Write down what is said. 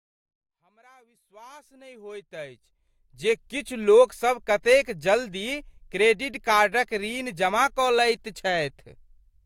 हमरा विश्वास नहि होइत अछि जे किछु लोकसभ कतेक जल्दी क्रेडिट कार्डक ऋण जमा कऽ लैत छथि।